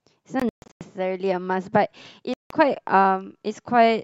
it's not necessarily a must but it's quite um it's quite